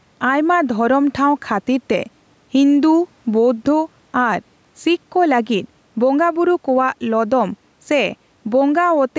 ᱟᱭᱢᱟ ᱫᱷᱚᱨᱚᱢ ᱴᱷᱟᱣ ᱠᱷᱟᱹᱛᱤᱨ ᱛᱮ ᱦᱤᱱᱫᱩ ᱵᱳᱣᱫᱷᱚ ᱟᱨ ᱥᱤᱠᱷ ᱠᱚ ᱞᱟᱹᱜᱤᱫ ᱵᱚᱸᱜᱟ ᱵᱩᱨᱩ ᱠᱚᱣᱟᱜ ᱞᱚᱫᱚᱢ ᱥᱮ ᱵᱚᱸᱜᱟ ᱚᱛᱮᱛ